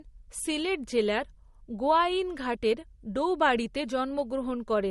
সিলেট জেলার গোয়াইনঘাটের ডৌবাড়ীতে জন্মগ্রহণ করেন।